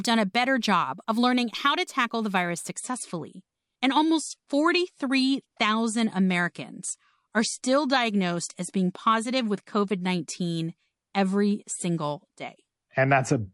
done a better job of learning how to tackle the virus successfully. And almost 43,000 Americans are still diagnosed as being positive with COVID 19 every single day. And that's